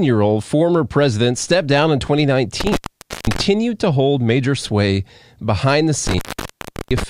year old former president stepped down in 2019, continued to hold major sway behind the scenes